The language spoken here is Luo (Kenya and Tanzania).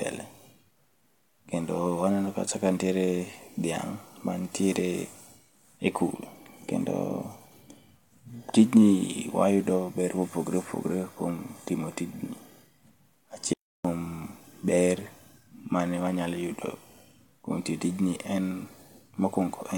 mbele. Kendo waneno kacha ka nitiere dhiang' manitiere e kul, kendo tijni wayudo ber mopogore opogore kuom timo tijni. Achiel kuom ber mane wanyalo yudo kuom ti tijni ni en mokwongo